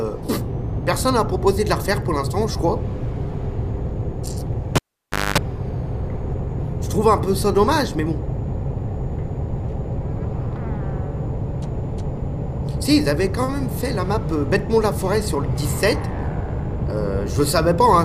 personne n'a proposé de la refaire pour l'instant, je crois. Je trouve un peu ça dommage, mais bon. Si, ils avaient quand même fait la map euh, Bêtement la forêt sur le 17, euh, je le savais pas, hein,